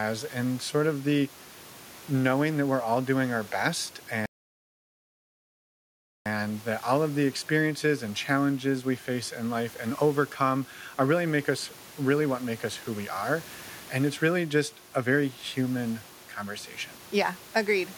has, and sort of the knowing that we're all doing our best and that all of the experiences and challenges we face in life and overcome are uh, really make us really what make us who we are. And it's really just a very human conversation. Yeah, agreed.